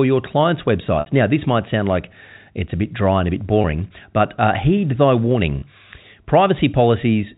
your clients' websites. Now, this might sound like it's a bit dry and a bit boring, but uh, heed thy warning. Privacy policies,